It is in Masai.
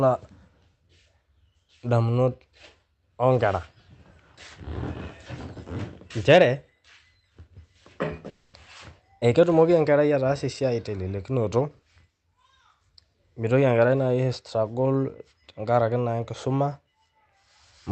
indamunot onkera , nchere eketumoki enkerai ataasa esiai telelekinoto mitoki enkerai nai aistruggle tenkaraki nai enkisuma amu